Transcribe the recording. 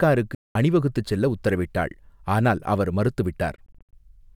கந்தகாருக்கு அணிவகுத்துச் செல்ல உத்தரவிட்டாள், ஆனால் அவர் மறுத்துவிட்டார்.